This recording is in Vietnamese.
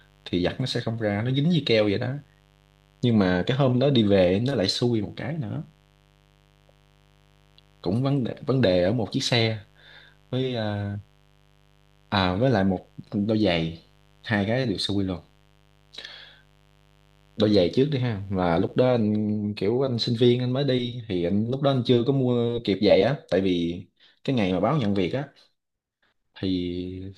thì giặt nó sẽ không ra nó dính với keo vậy đó nhưng mà cái hôm đó đi về nó lại xui một cái nữa cũng vấn đề vấn đề ở một chiếc xe với à, à với lại một đôi giày hai cái đều xui luôn đôi giày trước đi ha là lúc đó anh kiểu anh sinh viên anh mới đi thì anh lúc đó anh chưa có mua kịp giày á tại vì cái ngày mà báo nhận việc á thì